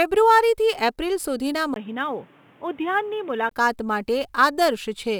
ફેબ્રુઆરીથી એપ્રિલ સુધીના મહિનાઓ ઉદ્યાનની મુલાકાત માટે આદર્શ છે.